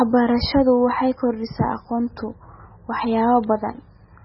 Waxbarashadu waxay kordhisaa aqoontayada waxyaabo badan.